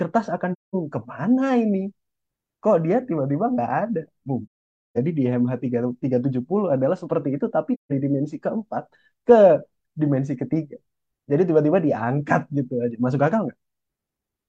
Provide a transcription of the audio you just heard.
kertas akan bingung kemana ini? Kok dia tiba-tiba nggak ada? Mungkin terjadi di MH puluh adalah seperti itu, tapi dari dimensi keempat ke dimensi ketiga. Jadi tiba-tiba diangkat gitu aja. Masuk akal nggak?